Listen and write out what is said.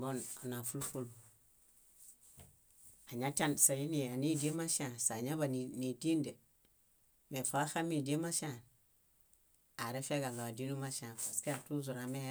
boona fúlu fúlu. Añatian síinianidien maŝaen sáñaḃanidinde. Me foo áxamidin maŝaen arefiaġaɭo ádinumaŝaen paske túĵur ameeɭo